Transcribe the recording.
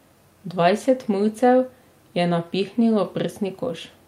Dvajset mulcev je napihnilo prsni koš.